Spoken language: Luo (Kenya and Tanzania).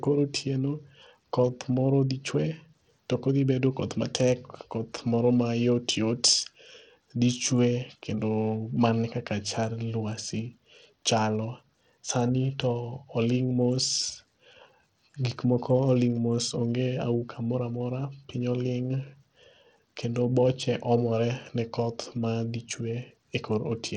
ekor otieno koth moro dhi chwe tokodhi bedo koth matek, koth moro mayot yot dhi chwe kendo mana kaka chal mar lwasi chalo ,sani to oling' mos, gik moko oling' mos onge auka moramora piny oling' kendo boche omore ne koth madhi chwe ekor otieno